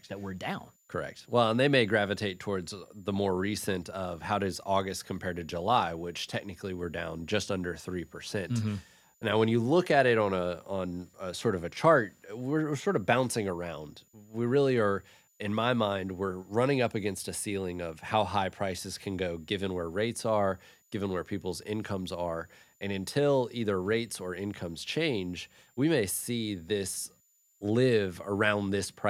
That we're down. Correct. Well, and they may gravitate towards uh, the more recent of how does August compare to July, which technically we're down just under 3%. percent mm hmm Now, when you look at it on a on a sort of a chart, we're, we're sort of bouncing around. We really are in my mind, we're running up against a ceiling of how high prices can go given where rates are, given where people's incomes are. And until either rates or incomes change, we may see this live around this price